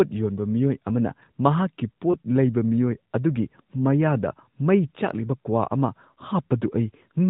ꯌꯣꯟꯕ ꯃꯤꯑꯣꯏ ꯑꯃꯅ ꯃꯍꯥꯛꯀꯤ ꯄꯣꯠ ꯂꯩꯕ ꯃꯤꯑꯣꯏ ꯑꯗꯨꯒꯤ ꯃꯌꯥꯗ ꯃꯩ ꯆꯥꯛꯂꯤꯕ ꯀ꯭ꯋꯥ ꯑꯃ ꯍꯥꯞꯄꯗꯨ ꯑꯩ